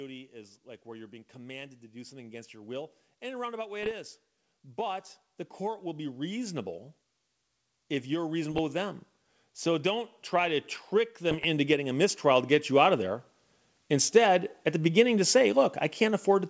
duty is like where you're being commanded to do something against your will. And in a roundabout way, it is. But the court will be reasonable if you're reasonable with them. So don't try to trick them into getting a mistrial to get you out of there. Instead, at the beginning, to say, look, I can't afford to